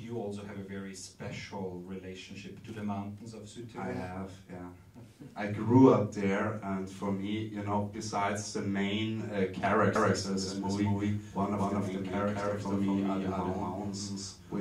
you also have a very special relationship to the mountains of Südtirol. I have, yeah. I grew up there, and for me, you know, besides the main uh, characters in this movie, one of the main characters for me are the mountains,